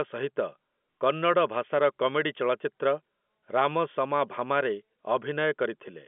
ସହିତ କନ୍ନଡ଼ ଭାଷାର କମେଡ଼ି ଚଳଚ୍ଚିତ୍ର 'ରାମ ଶମା ଭାମା'ରେ ଅଭିନୟ କରିଥିଲେ ।